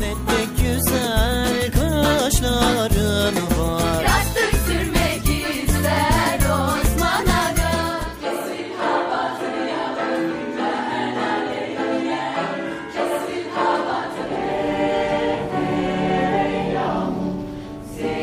Ne de güzel